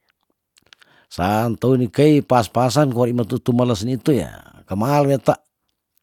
sa nteu ni kei pas pasan kori metu tumeles nitu yah kemahal weta